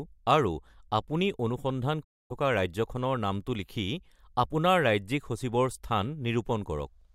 আৰু আপুনি অনুসন্ধান থকা ৰাজ্যখনৰ নামটো লিখি আপোনাৰ ৰাজ্যিক সচিবৰ স্থান নিৰূপণ কৰক।